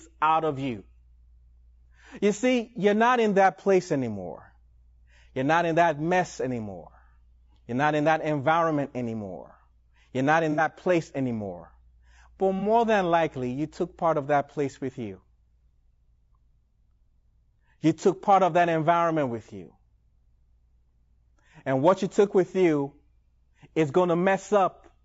out of you. You see, you're not in that place anymore. You're not in that mess anymore. You're not in that environment anymore. You're not in that place anymore. But more than likely, you took part of that place with you. You took part of that environment with you. And what you took with you is going to mess up